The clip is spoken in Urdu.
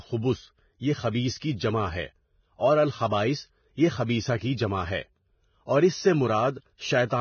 اَلْخُبُث یہ خَبِیْث کی جمع ہے اور اَلْخَبَائِث یہ خَبِیْثَہ کی جمع ہے اور اس سے مراد شیطانوں